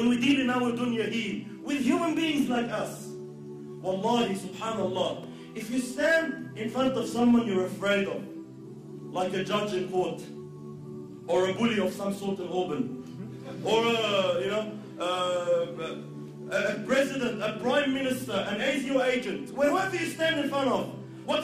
we deal in our dunya here with human beings like us. Wallahi, subhanallah. If you stand in front of someone you're afraid of, like a judge in court, or a bully of some sort in Auburn, or a, you know, uh, a, a president, a prime minister, an ASIO agent, wherever you stand in front of, what